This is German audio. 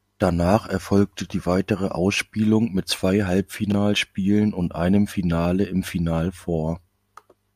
Danach erfolgte die weitere Ausspielung mit zwei Halbfinalspielen und einem Finale im Final Four.